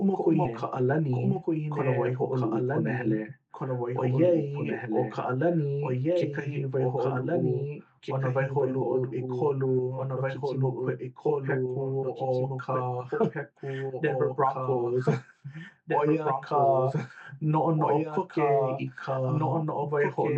koʻu makuahine koʻu makuahine ka ʻalani kona waihoʻoluʻu punahele. ʻoiai ʻo ka ʻalani kekahi waihoʻoluʻu o nā waihoʻoluʻu ʻekolu no ke kime popōpeku ʻo ka denver broncos ʻoia ka noʻonoʻo koke i ka waihoʻoluʻu